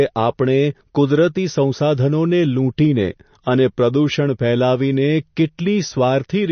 કે આપણે કુદરતી સંસાધનોને લૂંટીને અને પ્રદૂષણ ફેલાવીને કેટલી સ્વાર્થી